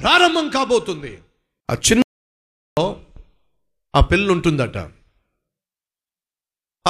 ప్రారంభం కాబోతుంది ఆ చిన్న ఆ పిల్ల ఉంటుందట